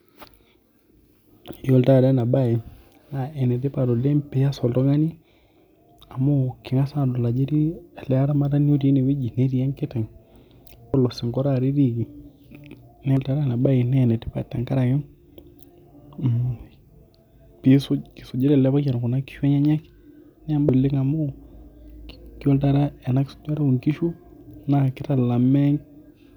Iyiolo tataa ena bae naa enetipat oleng' pee iyas oltung'ani amu kingas naa adol ajo etii oltung'ani ele aramatni otii eneweji neetii enkiteng' olosinko taata etiki neeku taata ena bae naa enetipat tenkaraki pisuj isujita ele payian inkishu enyenak naa ebae oleng' amuu iyiolo taata ena kisujataa oo nkishu naa kitalama